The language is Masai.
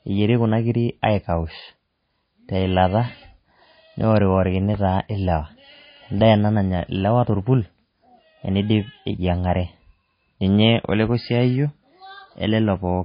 eyieri kuna kiri aikaush teilata neworiwokini taa ilewa endaa ena nanya ilewa torpull eniidip eyiang'are, ninye olekoisiaayio elelo pookin